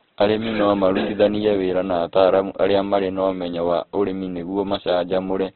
Arĩmi no marutithanie wĩra na ataaramu arĩa marĩ na ũmenyo wa ũrĩmi nĩguo macanjamũre